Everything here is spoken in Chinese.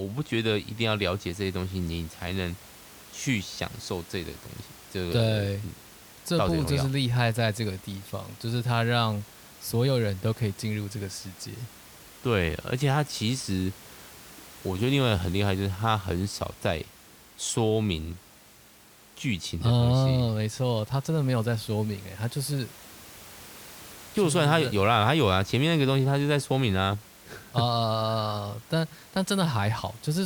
不觉得一定要了解这些东西，你才能去享受这个东西。这个对，这部就是厉害在这个地方，就是它让所有人都可以进入这个世界。对，而且它其实我觉得另外很厉害，就是他很少在说明。剧情的东西，哦，没错，他真的没有在说明，哎，他就是，就算他有啦，他有啊，前面那个东西他就在说明啊，呃，但但真的还好，就是